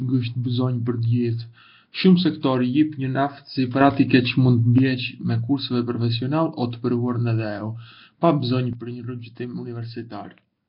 ngusht bësonj për të gjithë. Shumë sektorë lîpënjën aftësi praktike çë mund të blèc me kurseve profesionale o të përvuar në dhêu, pa bëzonj për një rrugëtim universitar.